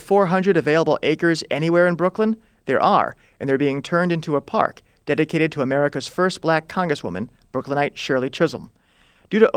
400 available acres anywhere in Brooklyn? There are, and they're being turned into a park dedicated to America's first black congresswoman, Brooklynite Shirley Chisholm. Due to